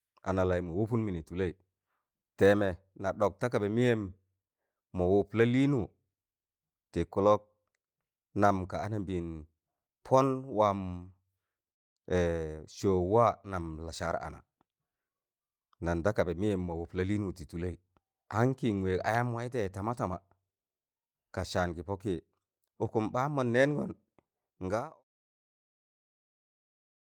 analaịmụ wụpụn mịnị tụlaị tẹẹme na ɗọk ta kaba mịyẹm mọ wụp lalịịwụ tị kịlọk nam ka anambịịn pọn waam sọọụ waa nam lasaar ana, nan da kaba mịyẹm mọ wụp lalịịnwụ tị tụlẹị ankị n wẹẹg ayam waịtẹịyẹ tama tama ka saan kị pọkịị. Ukụm ɓaan mọn nẹẹngọn ngaa ọnọ kọɗịm